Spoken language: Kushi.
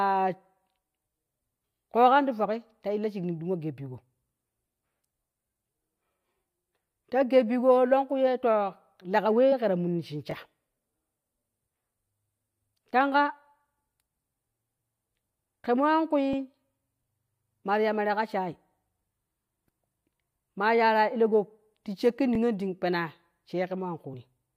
maa koogan ti yoki ta illo shigni ti gee bigo, ta gee bi go longku ye to lega wee keta munni shin sha, tanga ke moo an kui mati ya mere ka shai maa yaara ele go ti shekki niyen ding pena shee ke mo an kuuni